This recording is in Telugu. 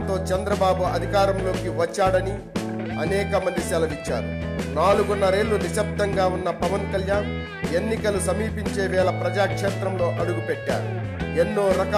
చంద్రబాబు అధికారంలోకి వచ్చాడని అనేక మంది సెలవిచ్చారు నాలుగున్నరేళ్లు నిశ్శబ్దంగా ఉన్న పవన్ కళ్యాణ్ ఎన్నికలు సమీపించే వేళ ప్రజాక్షేత్రంలో అడుగుపెట్టారు ఎన్నో